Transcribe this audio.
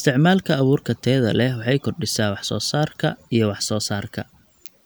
Isticmaalka abuurka tayada leh waxay kordhisaa wax-soo-saarka iyo wax-soo-saarka.